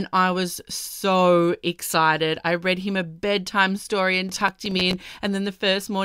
I was so excited. I read him a bedtime story and tucked him in. And then the first